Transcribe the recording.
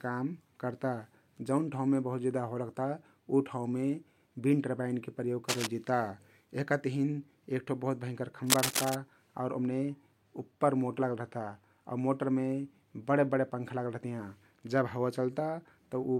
काम कर्ता । जउन ठाउँमे बहुत जेदा हवा लग्ता उठाउँमे बिन्ड टर्बाईनके प्रयोग करल जिता । यहका तहिन एक ठो बहुत भयंकर खम्बा रहता आउर ओम्ने उप्पर मोटर लागल रहता आउ मोटरमे बड बड पंखा लागल रहतियाँ । जब हवा चल्ता तउ उ